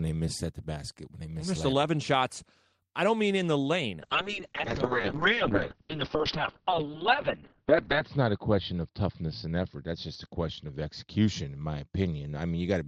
they miss at the basket when they miss. Missed eleven shots. I don't mean in the lane. I mean at, at the, the, rim, rim right. in the first half. 11. That that's not a question of toughness and effort. That's just a question of execution, in my opinion. I mean, you got to be